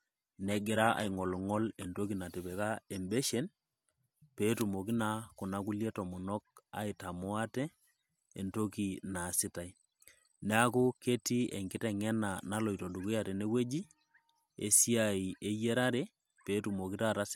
negira aing'oling'ol entoki natipika ebeshen pee etumoki naa kunakulie tomonok aitamoo ate entoki naasitaae neeku ketii enkiteng'ena naloito dukuya teneweji, pee etumoki taata